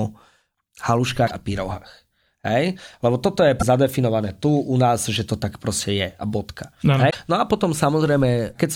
haluškách a pyrohách. Hej? Lebo toto je zadefinované tu u nás, že to tak proste je a bodka. No, Hej? no a potom samozrejme, keď